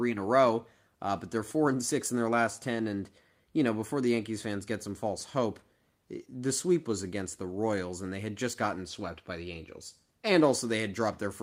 in a row, uh, but they're four and six in their last ten. And you know, before the Yankees fans get some false hope, the sweep was against the Royals, and they had just gotten swept by the Angels. And also, they had dropped their